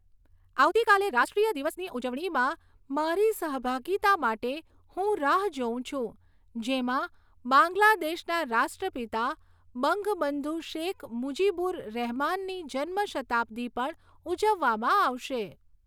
આવતીકાલે રાષ્ટ્રીય દિવસની ઉજવણીમાં મારી સહભાગિતા માટે હું રાહ જોઉં છુ જેમાં બાંગ્લાદેશના રાષ્ટ્રપિતા બંગબંધુ શેખ મુજિબુર રહેમાનની જન્મ શતાબ્દી પણ ઉજવવામાં આવશે.